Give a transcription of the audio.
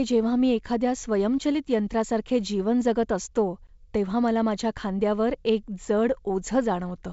जेव्हा मी एखाद्या स्वयंचलित यंत्रासारखे जीवन जगत असतो, तेव्हा मला माझ्या खांद्यावर एक जड ओझं जाणवतं.